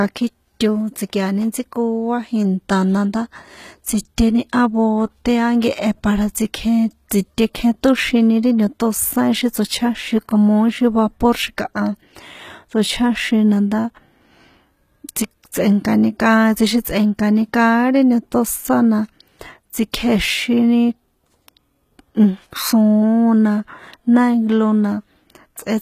kjíto tsi̱kiani ntsíkoa jinta na ndá tsjite á bote ha a nkehe para tsikjen tsitekjetóxini ri ñotosán como ixi tschjáxin ixi vapor xi̱kaha tsochjáxin na ndá tsí tsꞌe̱nkani ka tsjixin tsꞌe̱nkani kaín ri niotosán na tsikjéxini nn xroon na naiglona tsꞌe